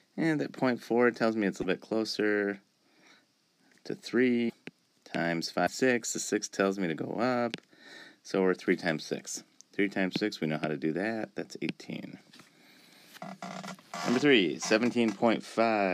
And that 0.4 tells me it's a bit closer to 3 times 5.6. The 6 tells me to go up. So we're 3 times 6. 3 times 6, we know how to do that. That's 18. Number 3, 17.5